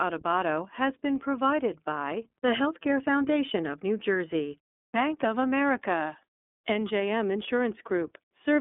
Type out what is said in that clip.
Adubato has been provided by the Healthcare Foundation of New Jersey, Bank of America, NJM Insurance Group, serving